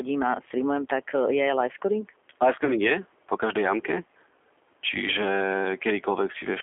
chodím a streamujem, tak je aj live scoring? Live scoring je, po každej jamke. Čiže kedykoľvek si vieš